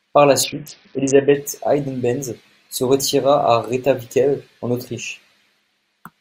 Par la suite, Élisabeth Eidenbenz se retira à Retawinkel, en Autriche.